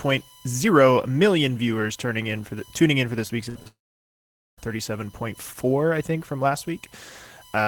37.0 million viewers turning in for the, tuning in for this week's episode, 37.4 I think from last week. Uh,